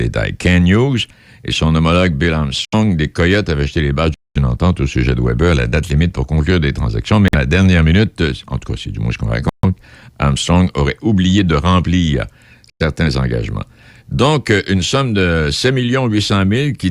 détails. Ken Hughes et son homologue Bill Armstrong, des Coyotes avaient jeté les bases d'une entente au sujet de Weber à la date limite pour conclure des transactions, mais à la dernière minute, en tout cas, c'est du moins ce qu'on raconte, Armstrong aurait oublié de remplir certains engagements. Donc, une somme de 7 800 000 qui